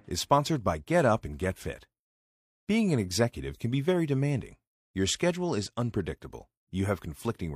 is sponsored by Get Up and Get Fit. Being an executive can be very demanding. Your schedule is unpredictable. You have conflicting